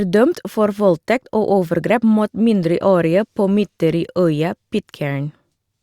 dømt for voldtekt og overgrep mot mindreårige på mytteri-øya Pitcairn.